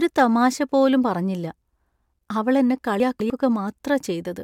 ഒരു തമാശ പോലും പറഞ്ഞില്ല, അവൾ എന്നെ കളിയാക്കുക മാത്രാ ചെയ്തത്.